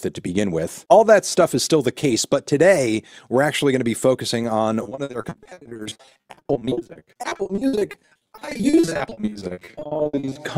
it to begin with. All that stuff is still the case, but today we're actually going to be focusing on one of their competitors, Apple Music. Apple Music, I use Apple Music. All these